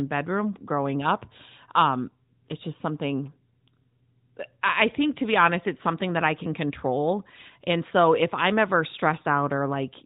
bedroom growing up. Um, it's just something. I think, to be honest, it's something that I can control. And so, if I'm ever stressed out or like